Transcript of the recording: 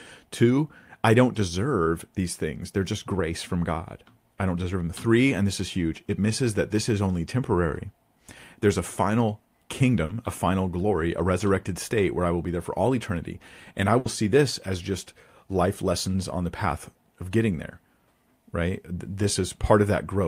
Two, I don't deserve these things. They're just grace from God. I don't deserve them. Three, and this is huge, it misses that this is only temporary. There's a final kingdom, a final glory, a resurrected state where I will be there for all eternity. And I will see this as just life lessons on the path of getting there, right? This is part of that